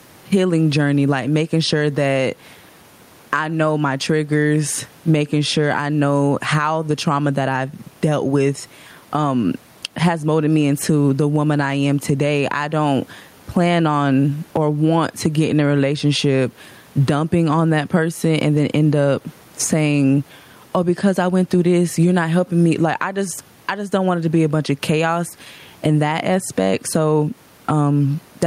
healing journey, like making sure that I know my triggers, making sure I know how the trauma that I've dealt with um, has molded me into the woman I am today. I don't plan on or want to get in a relationship dumping on that person and then end up saying, "Oh, because I went through this, you're not helping me." Like I just I just don't want it to be a bunch of chaos in that aspect. So, um